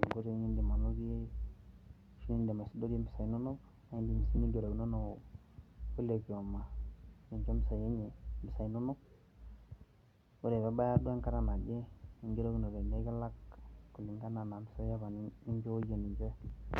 enkoitoi niindim anotie ashu indim aisdoriyie impisai inonok ninngerokinono oilo kioma nincho impisai inonok ore pee ebaya duo enkata naje ningerokinote nikilak kulingana enaa impisai apa ninjooyie ninche